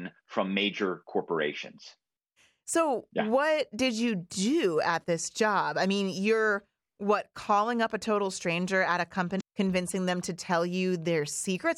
from major corporations. So, yeah. what did you do at this job? I mean, you're what calling up a total stranger at a company convincing them to tell you their secrets.